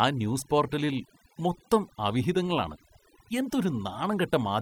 ആ ന്യൂസ് പോര്‍ട്ടലില്‍ മൊത്തം അവിഹിതങ്ങളാണ്, എന്തൊരു നാണംകെട്ട